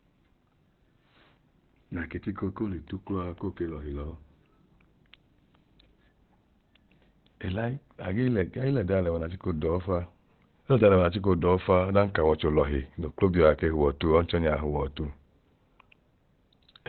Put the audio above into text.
naa ke chiko koo le t'uklọ aa koo ke lọhi lọọ olọdalẹwa naa chiko dọọ fa, olọda lẹwa naa chiko dọọ fa odan ka w'ọcho lọhi no oklobia ke huọ ọtu ọnchọnyaa huọ ọtu.